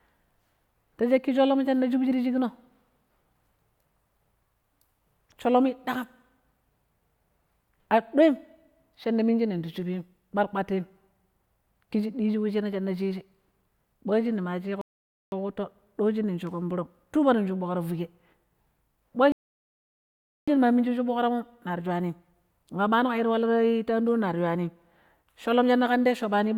﻿Ta shaƙƙi sholom shinna shubishi ti shiƙƙno, sholomi ɗaƙam a ɗoim shinna minji nin shubim, kpar-kpatim, ƙiji ɗiji wushina shinna chiji, ɓaaji nima shiƙo kotto ɗoji ning chui ƙomvorom tuupa ning chui ɓokra fu'nge, ɓaaji nima minji shu boƙramon na ta chuwanim, nima ɓanuƙo ayi wala ta ii ta anɗonom na ta chuwanim, sholom shinna ƙan te shoɓani